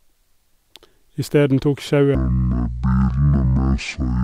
Isteden tok sjauerne bilene med seg